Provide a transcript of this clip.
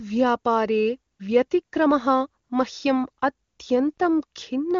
व्यापारे व्यतिक्रमः मह्यं अत्यन्तं खिन्नम्